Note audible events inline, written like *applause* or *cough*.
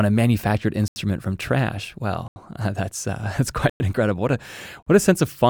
a manufactured instrument from trash, well, uh, *laughs* that's uh, *laughs* that's quite incredible. What a what a sense of fun